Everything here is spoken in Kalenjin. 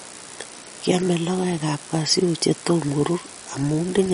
Kiame logoek ap kasyu che tom korur amu tinye